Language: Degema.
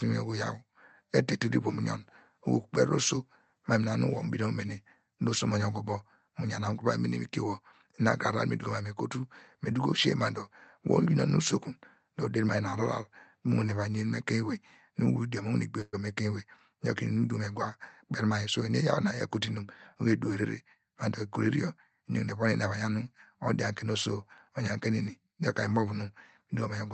inwin dor yaw etitiri ivom uyon oho ukperi oso mam mu ina inum nu uyan okunu mu mene dor oso mo yon kwo ubo mu yana mu kuru va yi mene inwin kio wor ina kre ahrar nu mi doku sie ma dor uyin onu usokunu mu deri mam mu ina ahrar nu eva yen mu mu ekein ewey nu uwu idiom owane gbije wor mu ekein ewey iyor kre inum nui duko mam mu me gira kperi ma eni eyaw ine eya kotu inum mador enu eduw rere ma dir ekur8yor eni yor evon ina eva yan odianke nu oso oyan ke nu eni yor ka imova nu me